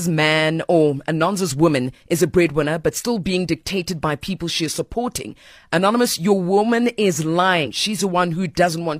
man or Anonza's woman is a breadwinner, but still being dictated by people she is supporting. Anonymous, your woman is lying. She's the one who doesn't want